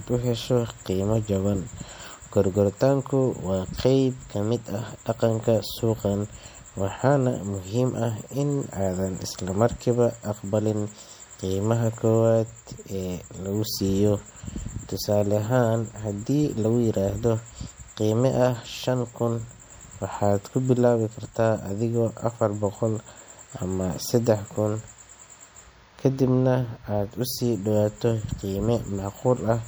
u hesho qiimo jaban. Gorgortanku waa qayb ka mid ah dhaqanka suuqan, waxaana muhiim ah in aadan isla markiiba aqbalin qiimaha koowaad ee lagu siiyo. Tusaale ahaan, haddii lagu yiraahdo qiime ah shan kun, waxaad ku bilaabi kartaa adiga afar boqol ama saddex kun, kadibna aad u sii dhowaato qiime macquul ah